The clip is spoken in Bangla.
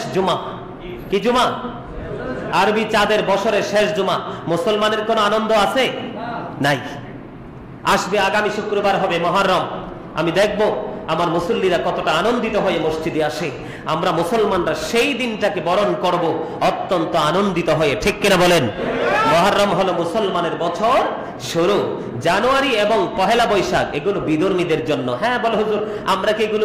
জুমা কি জুমা আরবি চাঁদের বছরের শেষ জুমা মুসলমানের কোনো আনন্দ আছে নাই আসবে আগামী শুক্রবার হবে মহারম আমি দেখব আমার মুসল্লিরা কতটা আনন্দিত হয়ে মসজিদে আসে আমরা মুসলমানরা সেই দিনটাকে বরণ করব অত্যন্ত আনন্দিত হয়ে ঠিক কিনা বলেন মহারম হলো মুসলমানের বছর শুরু জানুয়ারি এবং পহেলা বৈশাখ এগুলো বিধর্মীদের জন্য হ্যাঁ বলো হুজুর আমরা কি এগুলোকে